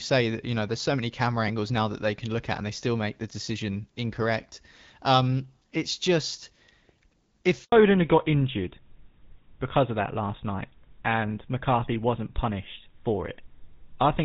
say that you know, there's so many camera angles now that they can look at, and they still make the decision incorrect. Um, it's just if Foden had got injured because of that last night, and McCarthy wasn't punished for it, I think